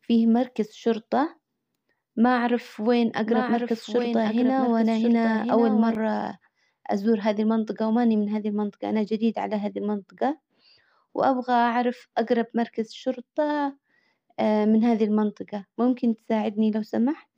فيه مركز شرطة ما اعرف وين اقرب مركز شرطة هنا وانا هنا اول مرة ازور هذي المنطقة وماني من هذي المنطقة انا جديد على هذي المنطقة وابغى اعرف اجرب مركز شرطة من هذه المنطقة. ممكن تساعدني لو سمحت